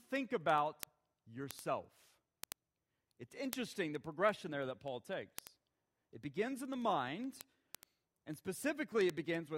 think about yourself. It's interesting the progression there that Paul takes. It begins in the mind, and specifically, it begins with